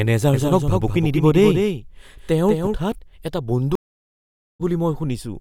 মেনেজাৰজনক ভাবুকি নিদিব দেই। তেওঁৰ কোঠাত এটা বন্দুক বুলি মই শুনিছোঁ।